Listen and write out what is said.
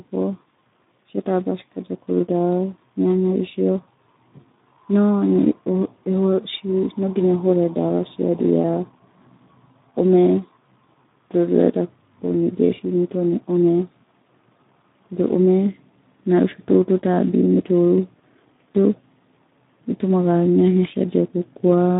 ũguo, cikambia kũruta nyanya icio, cikahũrwo ndawa nyanya icio. No nonginya ũhũre ndawa cia ria, ũme, tondũ ndũrenda cinyitwo nĩ ũme. Ũndũ ũme, na tũtambi nĩ tũũru, nĩ itũmaga nyanya cianjie gũkua,